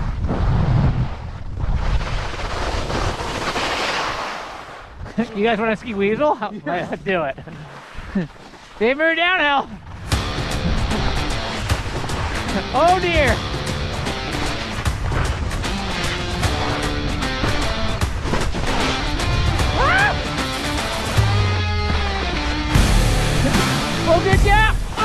you guys want to ski weasel? Yeah. Let's do it. Dave Murray downhill. oh dear. Ah! Oh, good gap. Oh,